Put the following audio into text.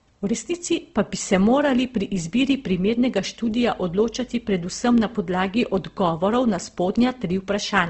V resnici pa bi se morali pri izbiri primernega študija odločati predvsem na podlagi odgovorov na spodnja tri vprašanja.